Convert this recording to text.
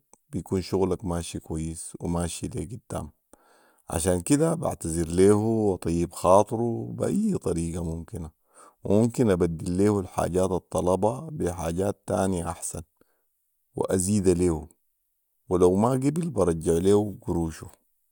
بيكون شغلك ماشي كويس وماشي لي قدام عشان كده بعتزر ليه واطيب خاطره باي طريقه ممكنه وممكن ابدل ليه الحاجه الطلبها بي حاجه تانيه احسن وازيدها ليه ولو ما قبل برجع ليو قروشو